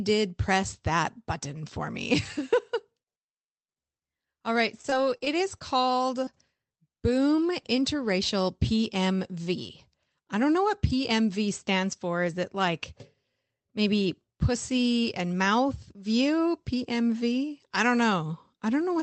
did press that button for me. All right, so it is called Boom Interracial PMV. I don't know what PMV stands for. Is it like maybe pussy and mouth view? PMV? I don't know. I don't know what